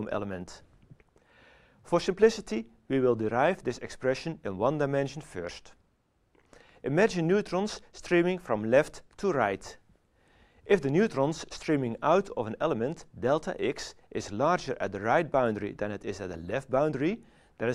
element. For simplicity, we will derive this expression in one dimension first. Imagine neutrons streaming from left to right. If the neutrons streaming out of an element delta x is larger at the right boundary than it is at the left boundary, there